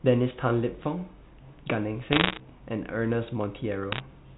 Dennis Tan Lip Fong Gan Eng Seng and Ernest Monteiro